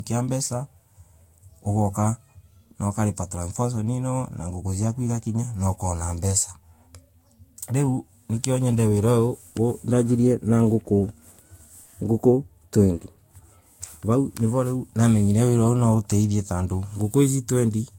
kia mbesa ugaoka ukaliva transportatio ino indo ciaku igakinya na ukona mbesa riu nikio mende wira uyu nambiririe na nguku twenty vau nivo riu namenyire nguku nwa gutethie tondu nguku ino twenty